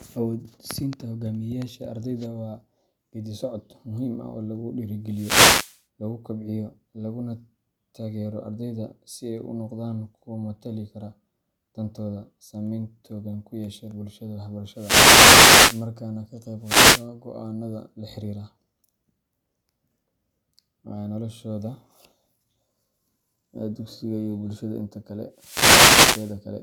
Awood-siinta hoggaamiyeyaasha ardayda waa geeddi-socod muhiim ah oo lagu dhiirrigeliyo, lagu kobciyo, laguna taageero ardayda si ay u noqdaan kuwo matali kara dantooda, saameyn togan ku yeesha bulshada waxbarashada, isla markaana ka qaybqaata go’aanada la xiriira noloshooda dugsiga iyo bulshada inteeda kale.